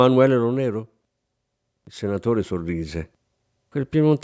Emanuele Ronero? Il senatore sorrise. Quel